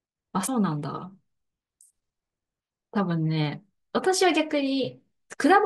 あ、そうなんだ。多分ね、私は逆に果